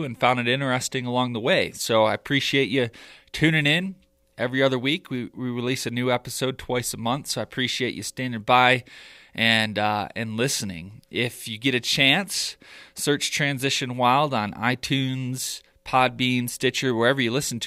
and found it interesting along the way. So I appreciate you tuning in. Every other week we, we release a new episode twice a month, so I appreciate you standing by and uh, and listening. If you get a chance, search Transition Wild on iTunes, Podbean, Stitcher, wherever you listen